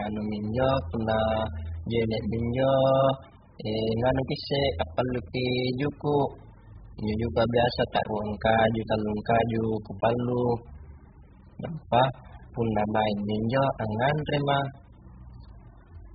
nganumi injo punna jene mi injo nganuki isse appalluki juku injo juku a biasa ta ruang kaju tallung kaju kupallu nampa punna maingmi injo anganrema.